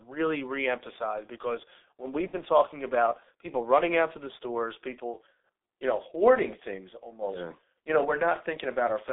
really reemphasize because when we've talking about people running out to the stores, people, you know, hoarding things almost, yeah. you know, we're not thinking about our